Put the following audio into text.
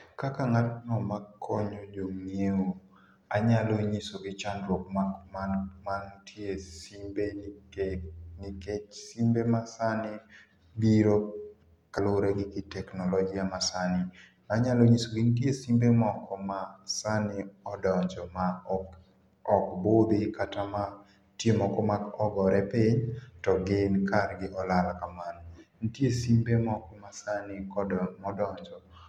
Kaka ngatno makonyo jonyiewo ,anyalo nyisogi chandruok man, man mantie e simbe nikech simbe masani biro kaluore kod ki teknolojia masani, anyalo nyisogi ni nitie simbe moko masani odonjo ma ok budhi kata moko ma nitie moko ma kogore piny to gin kargi olal kamano. Nitie simbe moko ma sani kodo, odonjo